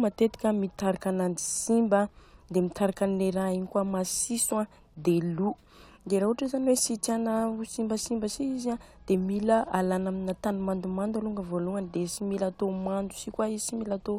matetika mitarika ananjy simba a, dia mitarika an le raha igny kôa masiso a dia lo. Dia raha ohatra zany hoe tsy tiana ho simbasimba si izy a dia mila alana amina tany mandomando alônga voaloany dia tsy mila atô mando si kôa izy, tsy mila atô